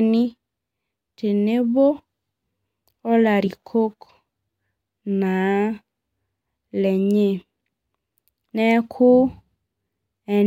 tenebo olarikok naa lenye neeku